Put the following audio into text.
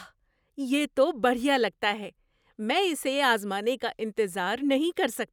یہ تو بڑھیا لگتا ہے! میں اسے آزمانے کا انتظار نہیں کر